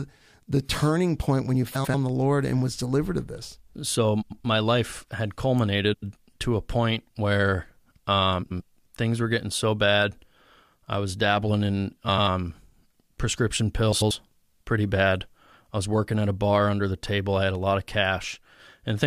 the turning point when you found the Lord and was delivered of this? So my life had culminated to a point where um, things were getting so bad I was dabbling in um, prescription pills pretty bad. I was working at a bar under the table. I had a lot of cash, and